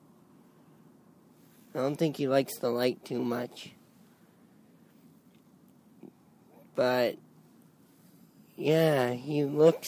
I don't think he likes the light too much. But yeah, he looks